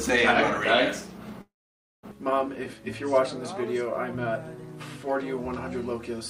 Jose and Rodriguez. Mom, if, if you're watching this video, I'm at 4100 Locust,